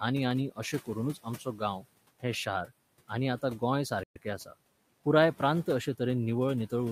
आनी आनी अशें करूनच आमचो गांव, हें शार आनी आतां गोंय सारकें आसा, पुराय प्रांत अशे तरेन निवळ नितळ